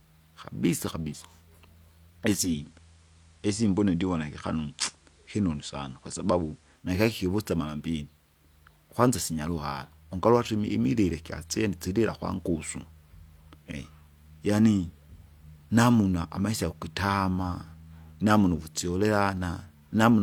kabisa kabisa isi- isimba une ndivona kikanunu kinunu sana, kwasababu nikakivusa marambili, lkwanza isinya ruhara, ungalola tuimi imilile kyatsene silila kwangusu. Yaani namuna amaisha kukitama, namuna kutsolelena, namuna